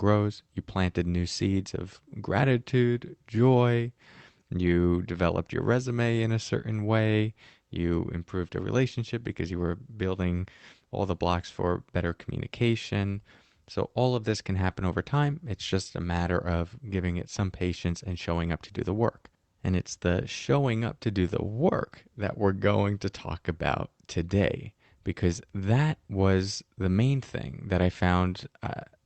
grows. You planted new seeds of gratitude, joy, you developed your resume in a certain way, you improved a relationship because you were building all the blocks for better communication. So, all of this can happen over time. It's just a matter of giving it some patience and showing up to do the work and it's the showing up to do the work that we're going to talk about today because that was the main thing that I found uh,